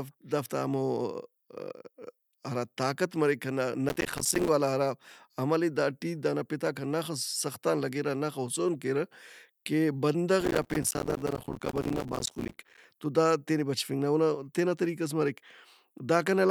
دافتا ہمو ا-ا- ہرا طاقت مریک ہنّا نت ئے خسِّنگ والا ہرا عمل اے داٹی دانا پِتاک ہنّاخس سخت آن لگّرہ ہنّاخہ ہُسون کیرہ کہ بندغ یا پین سہدار دانا خُڑک آ بننگ آ بھاز خُلِیک۔ تو دا تینے بچفنگ نا اونا تینا طریقہس مریک۔ داکان